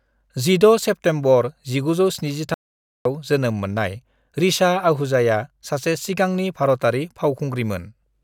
16 September 1973 जोनोम मोननाय ऋचा आहूजाया सासे सिगांनि भारतारि फावखुंग्रिमोन।